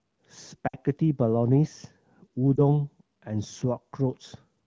Spaghetti Bolognese Udon and Sauerkraut